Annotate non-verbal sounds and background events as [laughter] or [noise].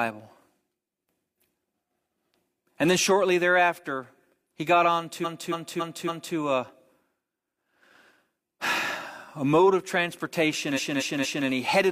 Bible. And then shortly thereafter, he got onto a, [sighs] a mode of transportation and he headed